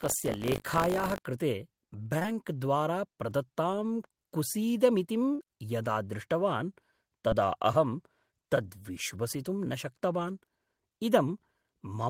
लेखायाः कृते ब्याङ्क् द्वारा प्रदत्तां कुसीदमितिं यदा दृष्टवान् तदा अहं तद् विश्वसितुं न शक्तवान्, इदं मम